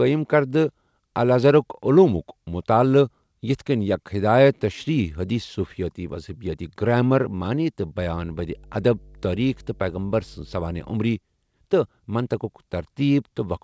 قٲیِم کردہ الازہرک علومک مطالعہ یتِھ کِن یک خدایت تشریح حدیث صوفیٲتی، مذہبیاتی، گرامر معنی تہٕ بیان بدّی ادب تاریخ تہٕ پیغمبر سنٛز سوانح عمری تہٕ منطقک ترتیب تہٕ